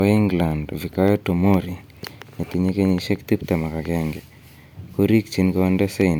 England Fikayo Tomori,21, korikyin konde sein